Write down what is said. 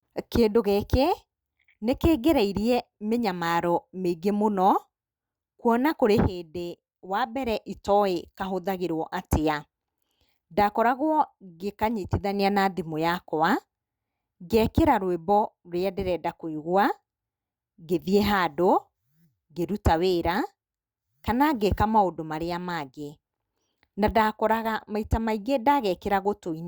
Kĩndũ gĩkĩ nĩkĩngereirie mĩnyamaro mĩingĩ mũno kuona kũrĩ hĩndĩ wambere itoĩ kahũthagirwo atĩa. Ndakoragwo ngĩkanyitithania na thimũ yakwa ngekĩra rwĩmbo rũrĩa ndĩrenda kũigwa ngĩthiĩ handũ, ngĩruta wĩra kana ngĩka maũndũ marĩa mangĩ. Na ndakoraga maita maingĩ ndagekĩra gũtũ-inĩ